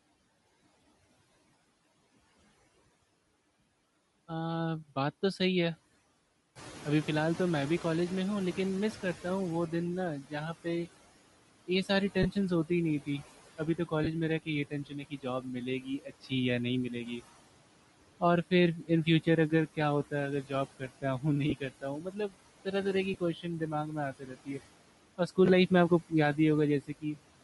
आ, बात तो सही है अभी फ़िलहाल तो मैं भी कॉलेज में हूँ लेकिन मिस करता हूँ वो दिन ना जहाँ पे ये सारी टेंशन्स होती ही नहीं थी अभी तो कॉलेज में रह के ये टेंशन है कि जॉब मिलेगी अच्छी या नहीं मिलेगी और फिर इन फ्यूचर अगर क्या होता है अगर जॉब करता हूँ नहीं करता हूँ मतलब तरह तरह की क्वेश्चन दिमाग में आते रहती है और स्कूल लाइफ में आपको याद ही होगा जैसे कि